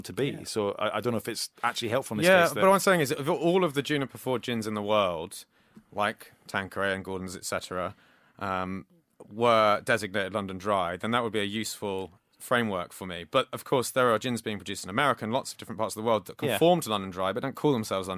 to be. Yeah. So I, I, don't know if it's actually helpful in this yeah, case. Yeah, but what I'm saying is, of all of the juniper forward gins in the world, like Tanqueray and Gordon's, etc., um, were designated London Dry, then that would be a useful framework for me. But of course, there are gins being produced in America and lots of different parts of the world that conform yeah. to London Dry, but don't call themselves